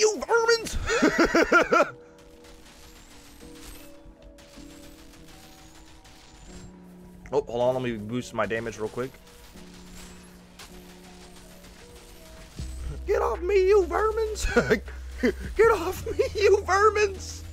you vermins! oh, hold on. Let me boost my damage real quick. Get off me, you vermins! Get off me, you vermins!